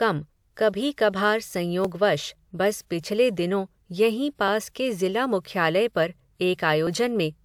कम, कभी कभार संयोग वश, बस पिछले दिनों यहीं पास के ज़िला मुख्यालय पर, एक आयोजन में,